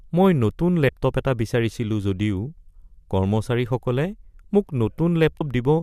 মই নতুন লেপটপ এটা বিচাৰিছিলোঁ যদিও কৰ্মচাৰীসকলে মোক নতুন লেপটপ দিব